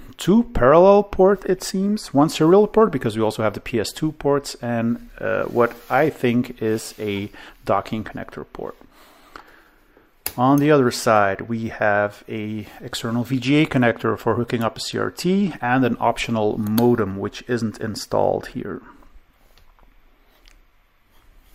two parallel port it seems, one serial port because we also have the PS2 ports and uh, what I think is a docking connector port. On the other side, we have a external VGA connector for hooking up a CRT and an optional modem which isn't installed here.